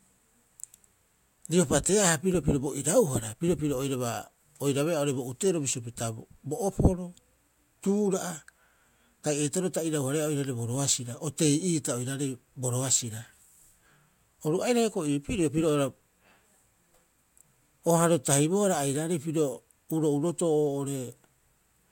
riopa tea'aha piro bo irahara pirio piro oiraba oirabeea bo uteero bisio pita bo oporo, tuura'a kai eitaroo ta irau- hareea oiraarei bo roasira, o tei'iita oiraarei bo roasira. Oru aira hioko'i ii pirio piro o haro tahibohara airaarei uro'urotoo oo'ore,